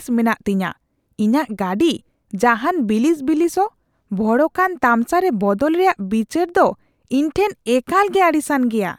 ᱢᱮᱱᱟᱜᱼᱟ ᱛᱤᱧᱟᱹ ᱾ ᱤᱧᱟᱹᱜ ᱜᱟᱹᱰᱤ ᱡᱟᱦᱟᱱ ᱵᱤᱞᱤᱥ ᱵᱤᱞᱤᱥᱚᱜ, ᱵᱷᱚᱲᱚᱠᱟᱱ ᱛᱟᱢᱥᱟᱨᱮ ᱵᱚᱫᱚᱞ ᱨᱮᱭᱟᱜ ᱵᱤᱪᱟᱹᱨᱫᱚ ᱤᱧ ᱴᱷᱮᱱ ᱮᱠᱟᱞ ᱜᱮ ᱟᱹᱲᱤᱥᱟᱱ ᱜᱮᱭᱟ ᱾